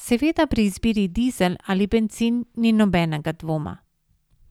Seveda pri izbiri dizel ali bencin ni nobenega dvoma.